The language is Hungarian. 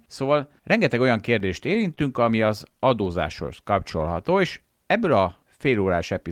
Szóval rengeteg olyan kérdést érintünk, ami az adózáshoz kapcsolható, és ebből a félórás